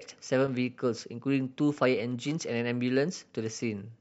seven vehicles including two fire engines and an ambulance to the scene